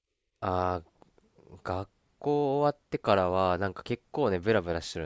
あー、学校終わってからは、なんか結構ね、ブラブラしてる